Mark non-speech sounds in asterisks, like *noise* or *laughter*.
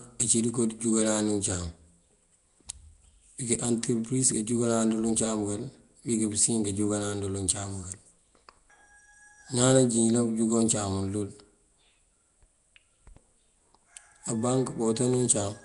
ací dinko ndëjúkanai uncáam. Yí antëpëriz kanjúkanan dël uncáam uwël, wí bíki nasiyën kanjúkanan dël uncáam uwël, *noise* ñaan najín ayëlan kanjúkanan uncáam wul dël. *noise* á bank bawëtaniw uncáam